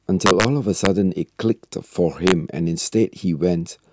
until all of a sudden it clicked for him and instead he went